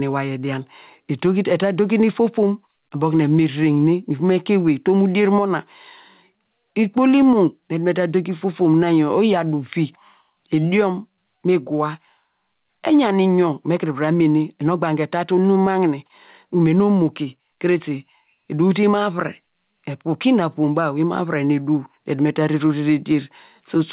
iwaya edian edogi, eta dogin nu ifofom abo okunu on me reregne mu ivom ekein ewey, utom udier mona ikpol imo nu ede ta dogi ifofom na yor oyi adu ivi, idion nu mi giva eyan inyor nu me kum va ta menene enunu ogbange eta inum magne umene omo ke krese eduw te imo avire, evo ku mu avom baw, imo avire nu eduwu mi ede ta rere orere dier, sosow